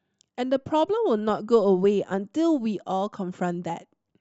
and the problem will not go away until we all confront that